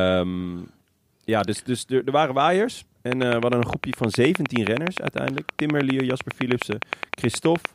Ehm, ja, dus, dus er, waren waaiers. En uh, we hadden een groepje van 17 renners uiteindelijk. Timmerlier, Jasper Philipsen, Christophe,